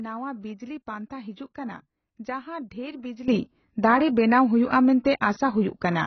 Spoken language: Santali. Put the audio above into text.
ᱱᱟᱣᱟ ᱵᱤᱡᱞᱤ ᱯᱟᱱᱛᱷᱟ ᱦᱤᱡᱩᱜ ᱠᱟᱱᱟ ᱡᱟᱸᱦᱟ ᱰᱷᱮᱨ ᱵᱤᱡᱞᱤ ᱫᱟᱲᱮ ᱵᱮᱱᱟᱣ ᱦᱩᱭᱩᱜᱼᱟ ᱢᱮᱱᱛᱮ ᱟᱥᱟ ᱦᱩᱭᱩᱜ ᱠᱟᱱᱟ